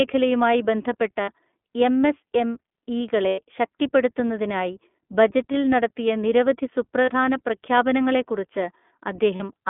മേഖലയുമായി ബന്ധപ്പെട്ട എംഎസ്എംഇകളെ ശക്തിപ്പെടുത്തുന്നതിനായി ബജറ്റിൽ നടത്തിയ നിരവധി സുപ്രധാന പ്രഖ്യാപനങ്ങളെക്കുറിച്ച് അദ്ദേഹം